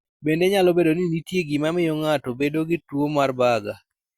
Bende nyalo bedo ni nitie gima miyo ng'ato bedo gi tuwo mar Buerger.